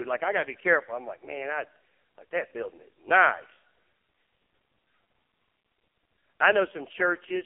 like I gotta be careful. I'm like, man, I like that building is nice. I know some churches